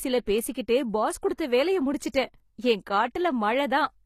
பேசிக்கிட்டே பாஸ் கொடுத்த வேலையை முடிச்சுட்டேன். என் காட்டுல மழை தான்